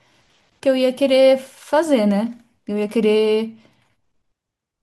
que eu ia querer fazer, né? Eu ia querer,